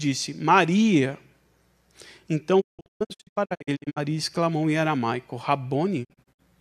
disse: Maria. Então, voltando-se para ele, Maria exclamou em aramaico: Rabone,